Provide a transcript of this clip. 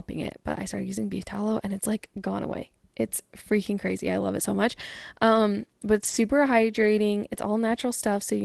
helping it, but I started using Beef Tallow and it's like gone away. It's freaking crazy. I love it so much. Um, but super hydrating. It's all natural stuff, so you